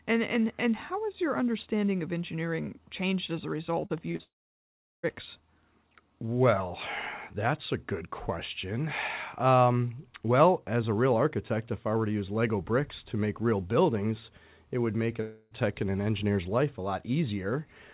And, and, and how has your understanding of engineering changed as a result of using bricks? Well, that's a good question. Um, well, as a real architect, if I were to use Lego bricks to make real buildings, it would make architect and an engineer's life a lot easier.